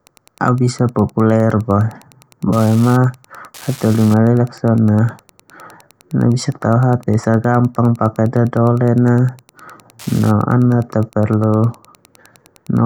au bisa populer boe, boema hataholi malelak so na ala tao hata esa pake dodolen a no ana ta perlu